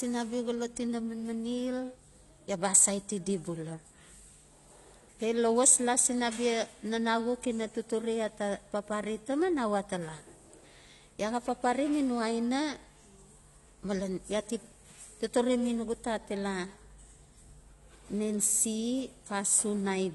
siin abia xolot ina manmanel, iaa ba asa di bula. Okay lawas la siin abia xolot ina manmanel, iaa ba asau di bula. Okay lawas la siin abia nan axuk ina papare iaa ta papare taman a watala, iaa xa papare mi no aina, malen iaa ti totore mi nugu tat ila nancy naigo,